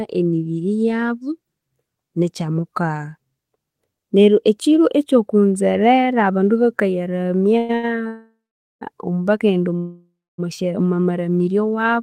emibiri y'abo nikyamukagha, neryo ekiro eky'okuwunzerera abandu bakayaramya, bakaghenda omwa maramiryo wabo,